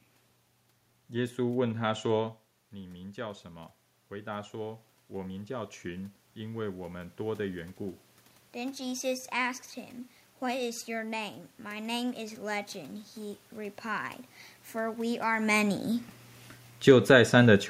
耶稣问他说：“你名叫什么？”回答说：“我名叫群，因为我们多的缘故。” Then Jesus asked him, "What is your name?" "My name is Legend," he replied, "for we are many." 就再三的求